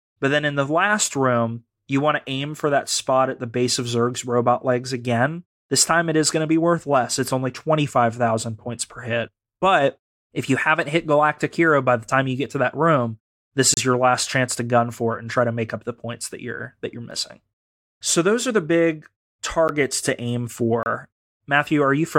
But then in the last room, you want to aim for that spot at the base of Zurg's robot legs again. This time it is going to be worth less. It's only 25,000 points per hit. But if you haven't hit Galactic Hero by the time you get to that room, this is your last chance to gun for it and try to make up the points that you're that you're missing. So those are the big targets to aim for. Matthew, are you